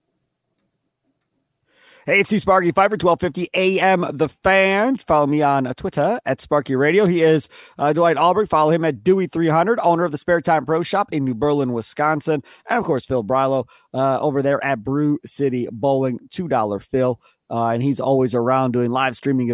Hey, it's Steve Sparky, Fifer 1250 AM The Fan. Follow me on uh, Twitter at Sparky Radio. He is uh, Dwight Albrecht. Follow him at Dewey300, owner of the Spare Time Pro Shop in New Berlin, Wisconsin. And of course, Phil Brylow uh, over there at Brew City Bowling, $2 Phil. Uh, and he's always around doing live streaming